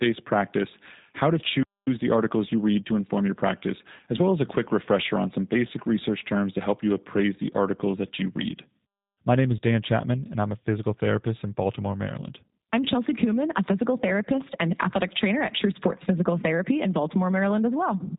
based practice, how to choose the articles you read to inform your practice, as well as a quick refresher on some basic research terms to help you appraise the articles that you read. My name is Dan Chapman, and I'm a physical therapist in Baltimore, Maryland. I'm Chelsea Kuman, a physical therapist and athletic trainer at True Sports Physical Therapy in Baltimore, Maryland, as well.